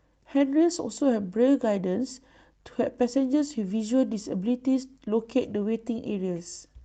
handrails also have braille guidance to help passengers with visual disabilities locate the waiting areas